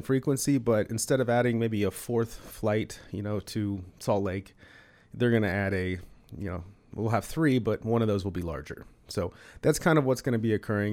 frequency, but instead of adding maybe a fourth flight, you know, to Salt Lake, they're going to add a, you know, we'll have three, but one of those will be larger. So that's kind of what's going to be occurring